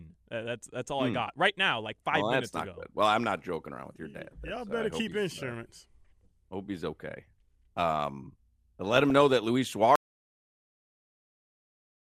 Uh, that's that's all I hmm. got right now. Like five well, minutes ago. Good. Well, I'm not joking around with your dad. That's, Y'all uh, better keep uh, insurance. Uh, hope he's okay. Um, let him know that Luis Suarez I